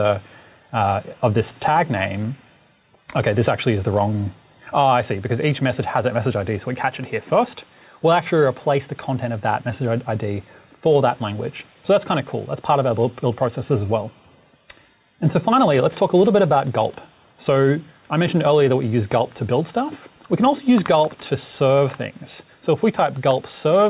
a, uh, of this tag name, okay, this actually is the wrong Oh, I see, because each message has that message ID, so we catch it here first. We'll actually replace the content of that message ID for that language. So that's kind of cool. That's part of our build process as well. And so finally, let's talk a little bit about gulp. So I mentioned earlier that we use gulp to build stuff. We can also use gulp to serve things. So if we type gulp serve